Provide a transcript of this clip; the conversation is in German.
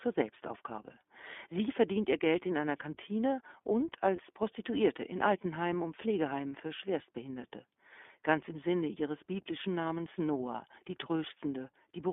zur Selbstaufgabe. Sie verdient ihr Geld in einer Kantine und als Prostituierte in Altenheimen und Pflegeheimen für Schwerstbehinderte. Ganz im Sinne ihres biblischen Namens Noah, die Tröstende, die